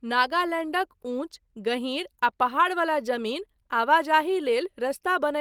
नगालैण्डक ऊँच, गहीर आ पहाड़बला जमीन आवाजाही लेल रस्ता